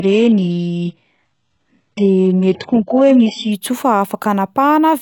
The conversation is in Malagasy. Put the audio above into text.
reny, de mety konko hoe misy tsofa afaka anapahana